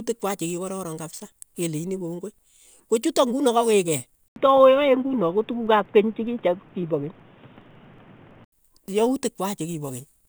kwai che kikororon kapsa, keleini kongoi, kochutok ng'uno kawekei, chutok oyae ng'uno kotukuk ap keny chekiche ki pa keny, yautik kwai chikipa keny,